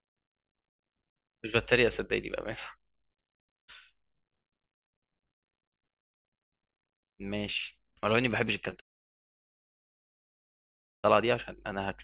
مش بتريق صدقيني بقى ماشي ولو اني ما بحبش الكنتالوب بالطلعه دي عشان انا هاكله